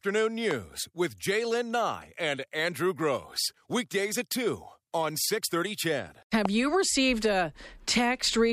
Afternoon News with Jaylen Nye and Andrew Grose. Weekdays at 2 on 630 CHED. Have you received a text